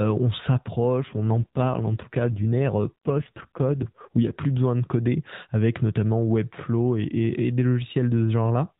Euh, on s'approche, on en parle en tout cas d'une ère euh, post-code où il n'y a plus besoin de coder avec notamment Webflow et des logiciels de ce genre-là.